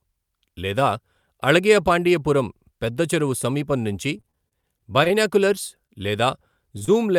లేదా అళగియపాండియపురం పెద్ద చెరువు సమీపం నించి బైనాక్యూలర్స్ లేదా జూమ్